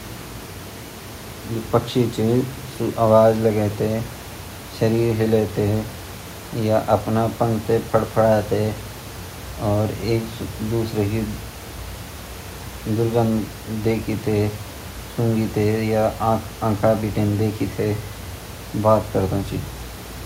जो पक्छी छिन ऊ आपस मा चेहचाहट से बात कन उ जान ची ची ची ची करि ते क्वे क्वे कू-कू कोयल की आवाज़ मा ब्वल्दी अर उ हमते अप्रु प्यार दिखोंदा अर अपु सब चीज़ देखोदा बहुत चेचाहट करदा अर हमा अंग अंग माँ खुशियां बिखेरी ते चल जांदा ।